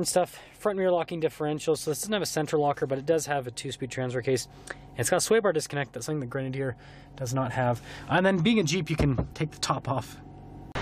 stuff, front and rear locking differentials. So this doesn't have a center locker, but it does have a two-speed transfer case. And it's got a sway bar disconnect. That's something the Grenadier does not have. And then being a Jeep, you can take the top off.